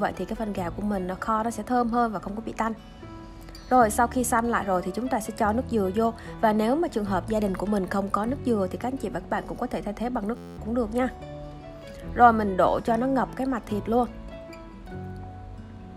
vậy thì cái phần gà của mình nó kho nó sẽ thơm hơn và không có bị tanh rồi sau khi xanh lại rồi thì chúng ta sẽ cho nước dừa vô và nếu mà trường hợp gia đình của mình không có nước dừa thì các anh chị và các bạn cũng có thể thay thế bằng nước lọc cũng được nha rồi mình đổ cho nó ngập cái mặt thịt luôn